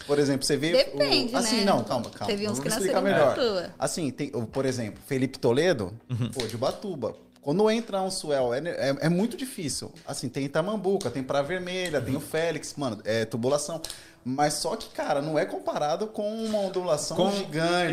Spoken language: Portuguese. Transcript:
Por exemplo, você vê. Depende, o, assim, né? não, calma, calma. Teve uns que nasceram melhor. Assim, tem, por exemplo, Felipe Toledo, uhum. pô, de Ubatuba. Quando entra um swell, é, é, é, muito difícil. Assim, tem Itamambuca, tem Praia Vermelha, tem o uhum. Félix, mano, é tubulação. Mas só que, cara, não é comparado com uma ondulação com, gigante.